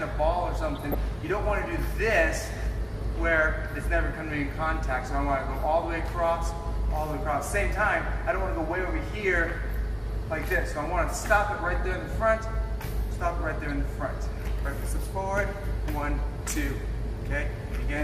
a ball or something. You don't wanna do this where it's never coming in contact. So I want to go all the way across, all the way across. Same time, I don't want to go way over here like this. So I want to stop it right there in the front, stop it right there in the front. Right foot steps forward, one, two, okay? again,